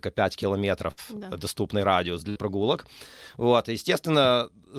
5 километров да. доступный радиус для прогулок. Вот, естественно,